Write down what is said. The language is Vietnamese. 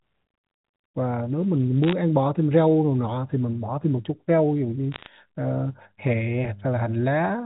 và nếu mình muốn ăn bỏ thêm rau rồi nọ thì mình bỏ thêm một chút rau ví dụ như ờ, hẹ hay là hành lá